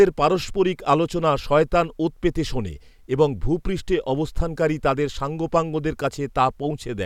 পারস্পরিক আলোচনা শয়তান ওঁৎ পেতে শোনে এবং ভূপৃষ্ঠে অবস্থানকারী তাদের সাঙ্গপাঙ্গদের কাছে তা পৌঁছে